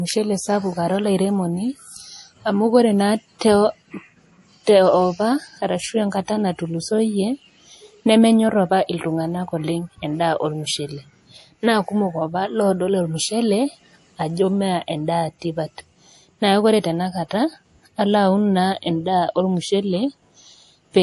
olmushele sapuk ara olairemoni, amu kore naa te opa ashu enkata natulusoyie nemenyor opa iltung'ana oleng endaa olmushele. Naa kumok opa lodol olmushele ajo mee endaa etipat. Neaku ore tenakata, alo naa aun endaa olmushele